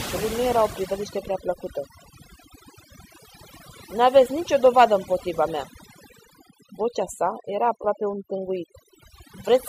lașului nu era o priveliște prea plăcută. N-aveți nicio dovadă împotriva mea!" Vocea sa era aproape un tânguit. Vreți